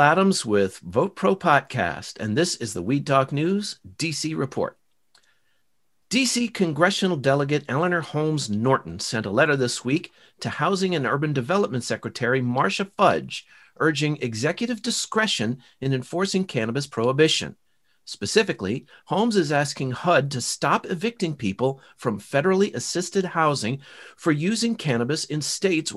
Adams with Vote Pro Podcast, and this is the Weed Talk News DC Report. DC Congressional Delegate Eleanor Holmes Norton sent a letter this week to Housing and Urban Development Secretary Marcia Fudge urging executive discretion in enforcing cannabis prohibition. Specifically, Holmes is asking HUD to stop evicting people from federally assisted housing for using cannabis in states